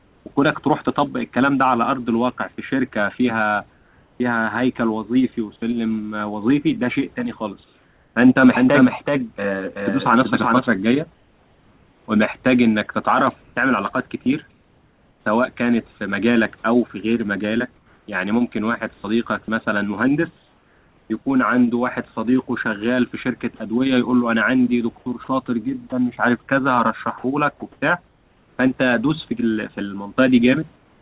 وكونك تروح تطبق الكلام ده على أرض الواقع في شركة فيها فيها هيكل وظيفي وسلم وظيفي ده شيء تاني خالص فأنت محتاج آه، تدوس على نفسك الفترة الجاية ومحتاج إنك تتعرف تعمل علاقات كتير سواء كانت في مجالك أو في غير مجالك يعني ممكن واحد صديقك مثلا مهندس يكون عنده واحد صديقه شغال في شركة أدوية يقول له أنا عندي دكتور شاطر جدا مش عارف كذا هرشحه لك وبتاع فأنت دوس في ال- في المنطقة دي جامد